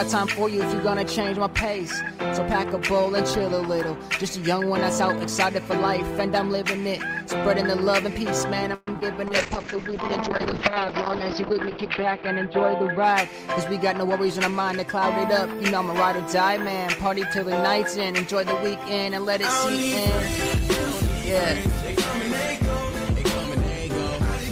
got time for you if you're gonna change my pace. So pack a bowl and chill a little. Just a young one that's out excited for life, and I'm living it. Spreading the love and peace, man. I'm giving it. Pop the weed and enjoy the vibe. Long as you with me, kick back and enjoy the ride. Cause we got no worries on our mind to cloud it up. You know I'm a ride or die, man. Party till the night's in. Enjoy the weekend and let it seep in. Yeah.